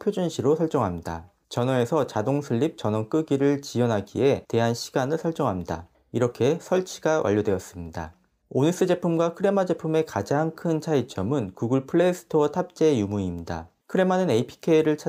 표준시로 설정합니다. 전원에서 자동 슬립 전원 끄기를 지연하기에 대한 시간을 설정합니다. 이렇게 설치가 완료되었습니다. 오닉스 제품과 크레마 제품의 가장 큰 차이점은 구글 플레이 스토어 탑재 유무입니다. 크레마는 APK를